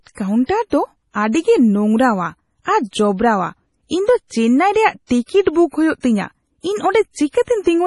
Counter ᱫᱚ ᱟᱹᱰᱤᱜᱮ ᱱᱳᱝᱨᱟᱣᱟ ᱟᱨ ᱡᱚᱵᱨᱟᱣᱟ ᱾ ᱤᱧ ᱫᱚ ᱪᱮᱱᱱᱟᱭ ᱨᱮᱭᱟᱜ ᱴᱤᱠᱤᱴ ᱵᱩᱠ ᱦᱩᱭᱩᱜ ᱛᱤᱧᱟ, ᱤᱧ ᱚᱰᱮᱸ ᱪᱤᱠᱟᱹᱛᱤᱧ ᱛᱤᱸᱜᱩᱱᱟ